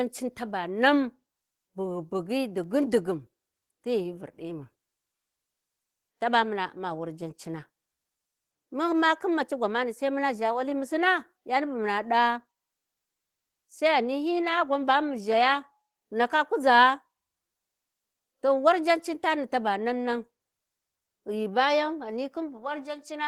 taba nan bu ghu bughi, ɗi ghum dighum tin ghi hyi Vurɗi mun taba muna umma warjancina, mun ma khin maci gwamani sai muna ʒha wali mu sinṇa yani bu muna da sai ghani hyi na-a gwan bamu ʒhaya ghi ndaka kuʒa-a, to warjancin tani ta ba nan nan ghi ghu bayan ghani khin bu warjancina